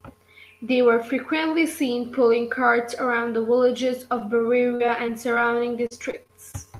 They were frequently seen pulling carts around the villages of Bavaria and surrounding districts.